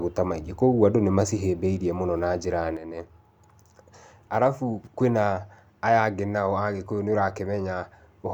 maguta maingĩ kwoguo andũ nĩ macihĩmbĩirie na njĩra nene. Alafu kwĩna aya angĩ nao agĩkũyũ nĩ ũrakĩmenya